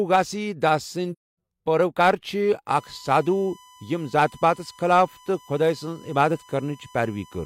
گھاسیی داسٕ سندِ پٲروكار چھِ ، اَکھ سادھوٗ ییٚمہِ ذات پاتس خٕلاف تہٕ خۄداے سٕنٛز عبادت کرنٕچہِ پیروی کٔر۔